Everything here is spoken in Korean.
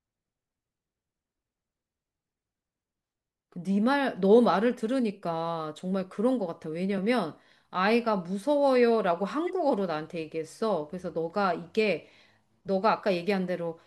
네 말, 너 말을 들으니까 정말 그런 것 같아. 왜냐면 아이가 무서워요라고 한국어로 나한테 얘기했어. 그래서 너가 이게 너가 아까 얘기한 대로